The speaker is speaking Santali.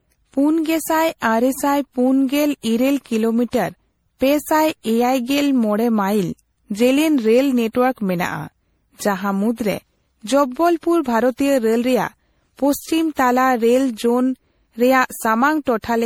ᱯᱩᱱᱜᱮᱥᱟᱭ ᱟᱨᱮᱥᱟᱭ ᱯᱩᱱᱜᱮᱞᱤᱨᱟᱹᱞ ᱠᱤᱞᱳᱢᱤᱴᱟᱨ ᱯᱮᱥᱟᱭ ᱮᱭᱟᱭᱜᱮᱞᱢᱚᱲᱮᱢᱟᱭᱤᱞ) ᱡᱮᱹᱞᱮᱹᱧ ᱨᱮᱹᱞ ᱱᱮᱴᱣᱟᱨᱠ ᱢᱮᱱᱟᱜᱼᱟ, ᱡᱟᱦᱟᱸ ᱢᱩᱫᱨᱮ ᱡᱚᱵᱵᱚᱞᱯᱩᱨ ᱵᱷᱟᱨᱚᱛᱤᱭᱚ ᱨᱮᱹᱞ ᱨᱮᱭᱟᱜ ᱯᱚᱪᱷᱤᱢ ᱛᱟᱞᱟ ᱨᱮᱹᱞ ᱡᱳᱱ ᱨᱮᱭᱟᱜ ᱥᱟᱢᱟᱝ ᱴᱚᱴᱷᱟ